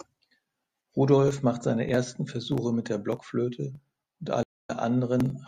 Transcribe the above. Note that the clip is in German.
Rudolf macht seine ersten Versuche mit der Blockflöte und alle anderen